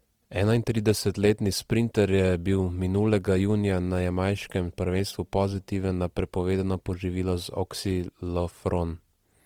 Enaintridesetletni sprinter je bil minulega junija na jamajškem prvenstvu pozitiven na prepovedano poživilo oksilofron.